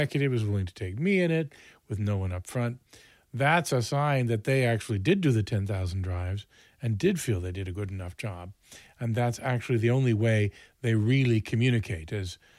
executive is willing to take me in it with no one up front, that's a sign that they actually did do the 10,000 drives and did feel they did a good enough job. And that's actually the only way they really communicate. As